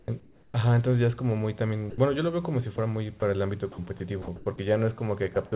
En- Ajá, entonces ya es como muy también, bueno, yo lo veo como si fuera muy para el ámbito competitivo, porque ya no es como que captures